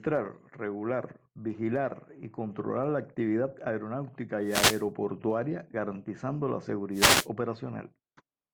Regular, Vigilar y Controlar la actividad aeronáutica y aeroportuaria garantizando la seguridad operacional.